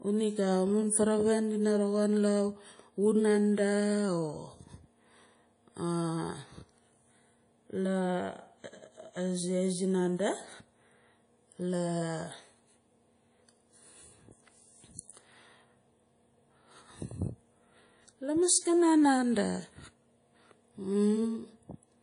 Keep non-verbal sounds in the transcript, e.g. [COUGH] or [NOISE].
unig a mun uravin dina roxaan la xunanda o [HESITATION] la aze zi nanda la [LAUGHS] lamaaskana nand [HESITATION]